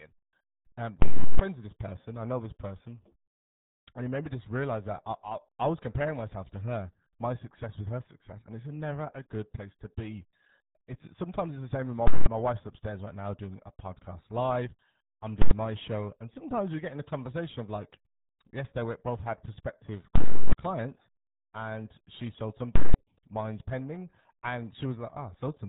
in, because friends with this person, I know this person, and it made me just realize that I, I, I was comparing myself to her, my success with her success, and it's never a good place to be. It's sometimes it's the same with my My wife's upstairs right now doing a podcast live. I'm doing my show, and sometimes we get in a conversation of like, yes, they were, both had prospective with clients, and she sold something, mine's pending, and she was like, "Ah, oh, sold